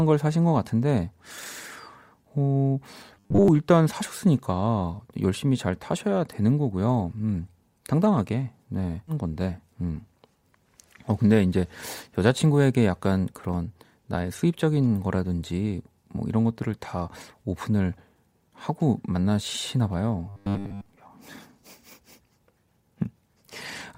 걸 사신 것 같은데 어, 뭐 일단 사셨으니까 열심히 잘 타셔야 되는 거고요. 음, 당당하게 네 건데 음. 어 근데 이제 여자친구에게 약간 그런 나의 수입적인 거라든지 뭐 이런 것들을 다 오픈을 하고 만나시나 봐요. 네.